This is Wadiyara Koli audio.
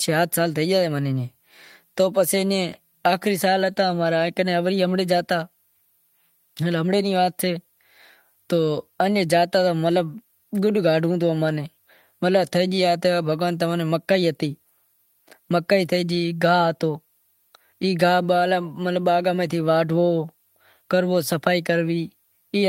سال تھے گیا منیں تو پسے انیں آخری سال ہتا تو بھائی امڑے زاتا تو گڈ کاڈھنڑوں ہتو تو مکائی تھے گئی، گاہ ہتو، تو باغاں ماہ گاہ باہ کانڈھوو صفائی بفائی کرنووی